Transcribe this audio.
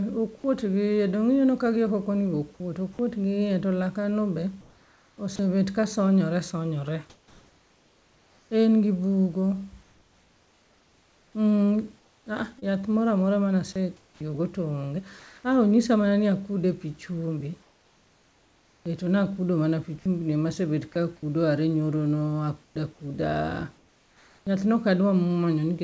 okwot gi iye donge ineno ka gi oko koni be okwot. To laka no be osebet ka sonyore sonyore. En gi bugo. Ah aha yath moro amora mana asetiyo go to onge. A onyisa mana ni akude pi chumbi to na a kudo mana pi chumbi ema asebet ka kudo are nyoro no akudo akuda. Yath nok adwa muonyo niket